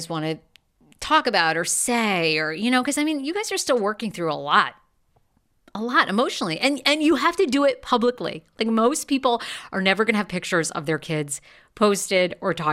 want to talk about or say or, you know, because I mean, you guys are still working through a lot a lot emotionally and and you have to do it publicly like most people are never going to have pictures of their kids posted or talked